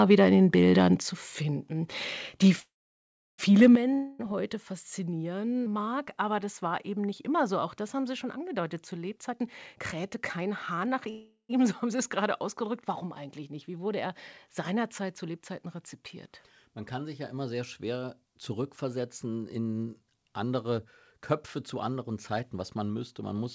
wieder in den Bildern zu finden, die viele Menschen heute faszinieren mag, aber das war eben nicht immer so. Auch das haben Sie schon angedeutet. Zu Lebzeiten krähte kein Hahn nach ihm, so haben Sie es gerade ausgedrückt. Warum eigentlich nicht? Wie wurde er seinerzeit zu Lebzeiten rezipiert? Man kann sich ja immer sehr schwer zurückversetzen in andere Köpfe zu anderen Zeiten, was man müsste. Man